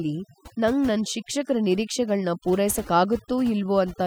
ನಂಗ್ ನನ್ ಶಿಕ್ಷಕ್ರ ನಿರೀಕ್ಷೆಗಳ್ನ ಪೂರೈಸಕ್ ಆಗತ್ತೋ ಇಲ್ವೋ ಅಂತ